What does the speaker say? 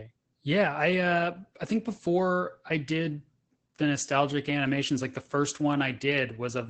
Yeah, I uh, I think before I did the nostalgic animations, like the first one I did was of